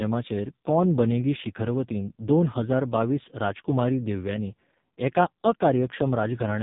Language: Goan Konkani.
सिनेमाचेर कौन बनेगी शिखरवतीन दोन हजार बावीस राजकुमारी देव्यानी, एका अकार्यक्षम राजघराण्यांतली,